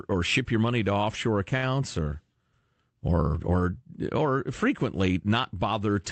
or ship your money to offshore accounts or or or or frequently not bother to